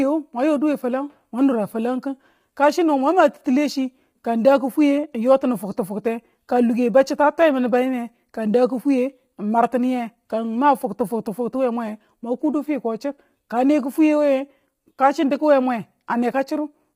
mwan yodu we falangu. Mwan nura falang ka choi no mwan matitile chi ka ng da kifweye ng yo tin fuktufuktu ka luke che tu a twaimuni bayime ye ka ng da kifweye ng martine ka ng ma fuktikutu we mwe nge. Mwan kudu fiko a chir ka na kifiyeng kachi ng diku we mwe ane ka chiru